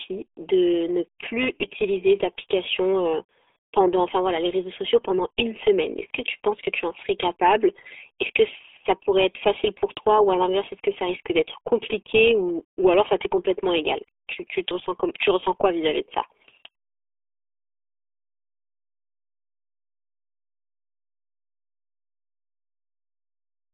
défi de ne plus utiliser d'application euh, pendant, enfin voilà, les réseaux sociaux pendant une semaine. Est-ce que tu penses que tu en serais capable? Est-ce que ça pourrait être facile pour toi ou à l'inverse, est-ce que ça risque d'être compliqué ou, ou alors ça t'est complètement égal? Tu, tu te ressens comme, tu ressens quoi vis-à-vis de ça?